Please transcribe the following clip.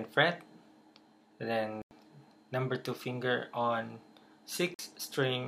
fret. Then number two finger on sixth string,